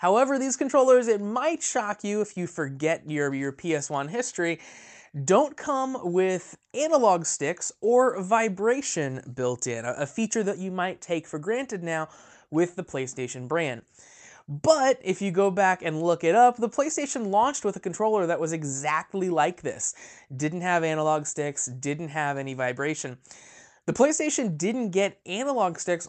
However, these controllers, it might shock you if you forget your, your PS1 history don't come with analog sticks or vibration built in, a feature that you might take for granted now with the PlayStation brand. But if you go back and look it up, the PlayStation launched with a controller that was exactly like this. Didn't have analog sticks, didn't have any vibration. The PlayStation didn't get analog sticks